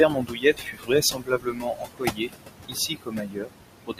terme andouillette fut vraisemblablement employé, ici comme ailleurs, pour